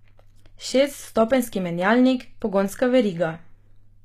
Šeststopenjski menjalnik, pogonska veriga.